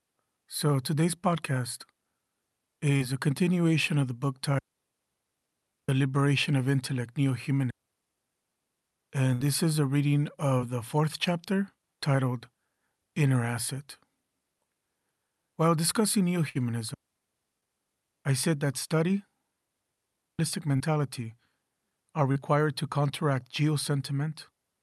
So, today's podcast is a continuation of the book titled The Liberation of Intellect Neo Humanism. And this is a reading of the fourth chapter titled Inner Asset. While discussing neo humanism, I said that study rationalistic mentality are required to counteract geo sentiment